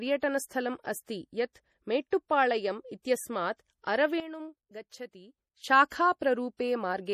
पर्यटनस्थलम् अस्ति यत् मेट्टुपाळयम् इत्यस्मात् अरवेणुं गच्छति शाखाप्ररूपे मार्गे